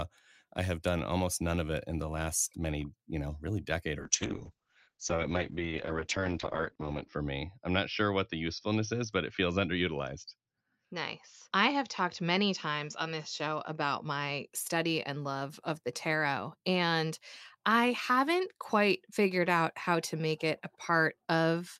I have done almost none of it in the last many, you know, really decade or two. So it might be a return to art moment for me. I'm not sure what the usefulness is, but it feels underutilized. Nice. I have talked many times on this show about my study and love of the tarot, and I haven't quite figured out how to make it a part of